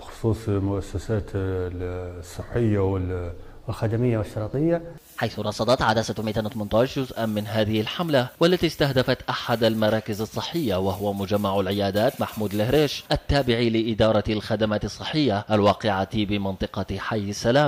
بخصوص المؤسسات الصحية والخدمية والشرطية حيث رصدت عدسة 218 جزءا من هذه الحملة والتي استهدفت أحد المراكز الصحية وهو مجمع العيادات محمود الهريش التابع لإدارة الخدمات الصحية الواقعة بمنطقة حي السلام